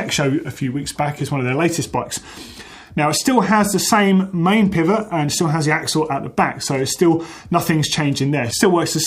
show a few weeks back. It's one of their latest bikes. Now it still has the same main pivot and still has the axle at the back, so it's still nothing's changing there. It still works the